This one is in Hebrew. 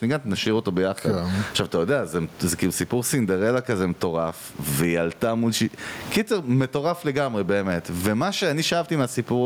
שניגנת, נשאיר אותו ביחד. כן. עכשיו, אתה יודע, זה, זה זה כאילו סיפור סינדרלה כזה מטורף, והיא עלתה מול ש... קיצר, מטורף לגמרי, באמת. ומה שאני שאהבתי מהסיפור